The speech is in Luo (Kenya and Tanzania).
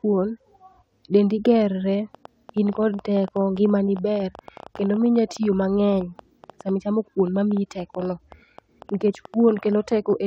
kwon dendi gere in kod teko ngima ni ber kendo minya tiyo mang'eny sanichamo kwon mamiyi tekono nikech kwon kelo teko e